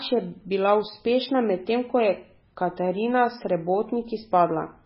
je bila uspešna, medtem ko je Katarina Srebotnik izpadla.